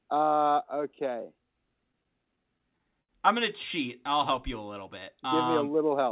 Uh, okay. I'm gonna cheat. I'll help you a little bit. Give um, me a um, little help.